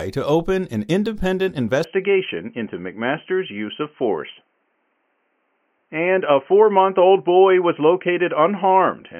to open an independent investigation into McMaster's use of force. And a four month old boy was located unharmed, and